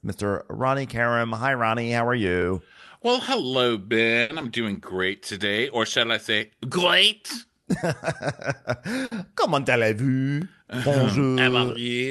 Mr. Ronnie Karam. Hi, Ronnie. How are you? Well, hello, Ben. I'm doing great today, or shall I say, great? Comment allez-vous? Bonjour.